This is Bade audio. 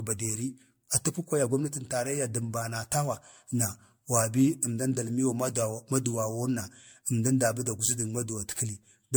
baderi atəpə kwaya gomnatin taraiyya dəmbanatawana wa bi əmdan dalmiwa maduwawon na əmdan dabə dagwzədən maduwatkəli